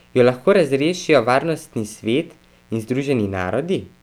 Jo lahko razrešijo Varnostni svet in Združeni narodi?